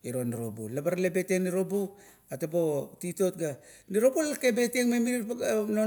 iro nirobui. La ma tale betieng nirobu atabo titot, nirobu la maset betiang me mirie